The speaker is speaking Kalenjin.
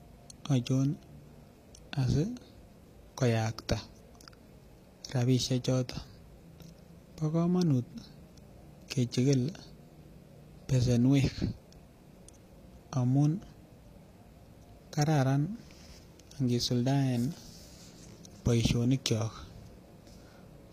ochon asikoyakta rabishek choton. Bo komonut kevhikil besenuek amun kararan ikisundaen boishonik kyok